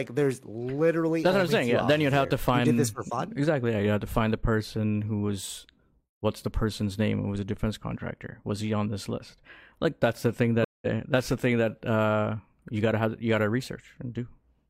like there's literally that's what I'm saying. Yeah, then you'd have to find did this for fun. Exactly. Yeah, you have to find the person who was what's the person's name who was a defense contractor was he on this list like that's the thing that the, that's the thing that uh, you gotta have you gotta research and do